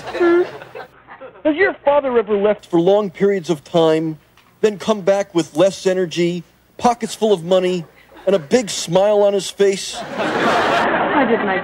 Hmm? Has your father ever left for long periods of time, then come back with less energy, pockets full of money, and a big smile on his face? Why didn't I